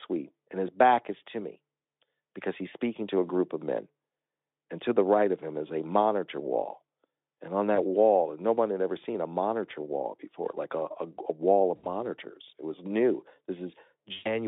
suite and his back is to me because he's speaking to a group of men. And to the right of him is a monitor wall. And on that wall, nobody had ever seen a monitor wall before, like a, a, a wall of monitors. It was new. This is January